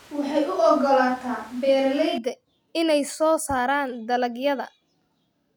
Waxay u ogolaataa beeralayda inay soo saaraan dalagyada